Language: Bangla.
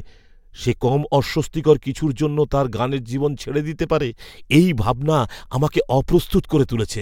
সে কম অস্বস্তিকর কিছুর জন্য তার গানের জীবন ছেড়ে দিতে পারে এই ভাবনা আমাকে অপ্রস্তুত করে তুলেছে।